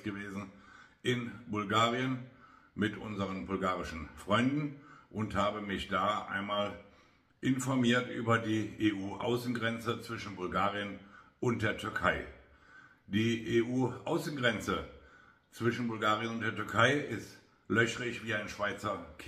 gewesen in Bulgarien mit unseren bulgarischen Freunden und habe mich da einmal informiert über die EU-Außengrenze zwischen Bulgarien und der Türkei. Die EU-Außengrenze zwischen Bulgarien und der Türkei ist löchrig wie ein Schweizer